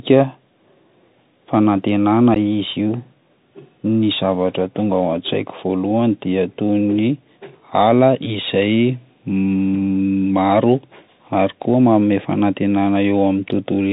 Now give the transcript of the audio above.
fanantenana izy io, ny zavatra tonga ao an-tsaiko voalohany dia toy ny ala izay maro ary koa manome fanantenana eo amin'ny tontolo